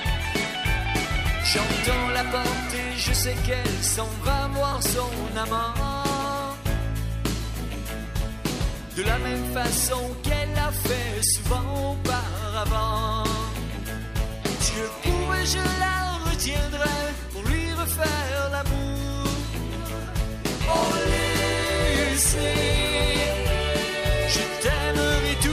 J'entends la porte et je sais qu'elle s'en va voir son amant. De la même façon qu'elle l'a fait souvent auparavant. Si je pouvais, je la retiendrais pour lui refaire l'amour. Oh,